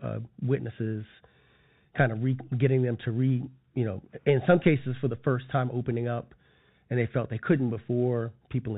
uh, witnesses, kind of re- getting them to re, you know, in some cases for the first time opening up, and they felt they couldn't before. People